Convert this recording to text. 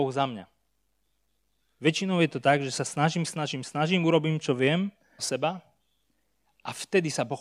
za mňa. Väčšinou je to tak, že sa snažím, snažím, snažím, urobím, čo viem, seba a vtedy sa Boh